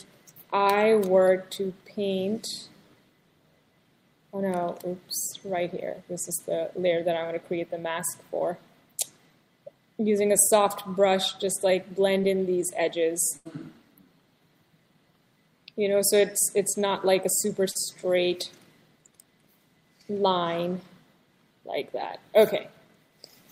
I were to paint, oh no, oops, right here. This is the layer that I want to create the mask for. Using a soft brush, just like blend in these edges. You know, so it's, it's not like a super straight line like that. Okay,